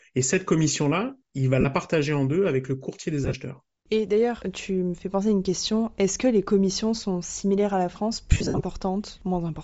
Et cette commission-là, il va la partager en deux avec le courtier des acheteurs. Et d'ailleurs, tu me fais penser à une question. Est-ce que les commissions sont similaires à la France, plus importantes, moins